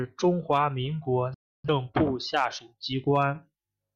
中华民国政部下属机关。